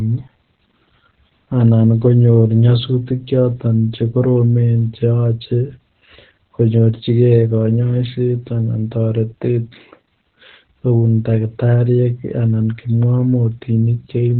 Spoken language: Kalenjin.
anan kanyor nyasutik choton Che koromen Che yoche konyorchigei kanyaiset noton anan toretet anan kipngamotinik asi